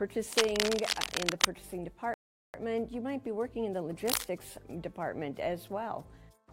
purchasing uh, in the purchasing department. You might be working in the logistics department as well.